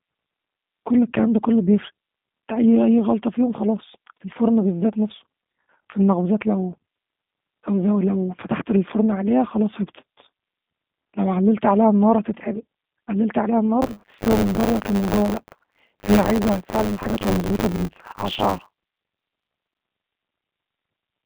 كل الكلام ده كله بيفرق انت اي اي غلطه فيهم خلاص الفرن بالذات نفسه في المخبوزات لو لو زو لو فتحت الفرن عليها خلاص هبطت لو عللت عليها النار هتتحرق قللت عليها النار هتستوي من بره كان من جوه لا فهي عايزه فعلا الحاجه تبقى مظبوطه بال... على الشعره